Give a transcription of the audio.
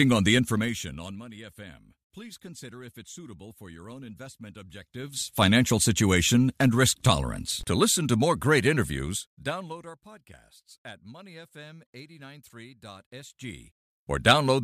on the information on Money FM, please consider if it's suitable for your own investment objectives, financial situation, and risk tolerance. To listen to more great interviews, download our podcasts at moneyfm893.sg or download